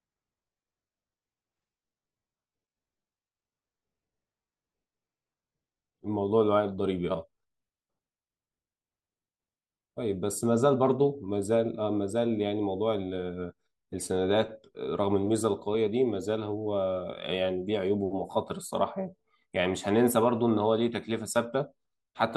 الموضوع الوعي الضريبي اه طيب بس ما زال برضه ما زال اه ما زال يعني موضوع ال- السندات رغم الميزة القوية دي ما زال هو يعني ليه عيوبه ومخاطر الصراحة يعني يعني مش هننسى برضه ان هو ليه تكلفة ثابتة حتى